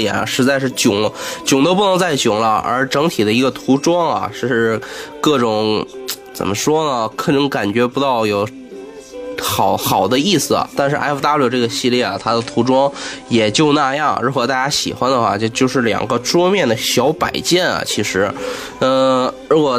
脸啊实在是囧囧都不能再囧了。而整体的一个涂装啊是各种怎么说呢？可能感觉不到有。好好的意思啊，但是 F W 这个系列啊，它的涂装也就那样。如果大家喜欢的话，就就是两个桌面的小摆件啊。其实，嗯，如果